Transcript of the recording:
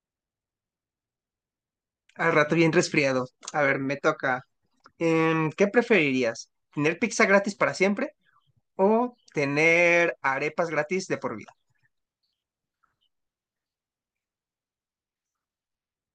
Al rato bien resfriado. A ver, me toca. Em, ¿qué preferirías? ¿Tener pizza gratis para siempre o tener arepas gratis de por vida?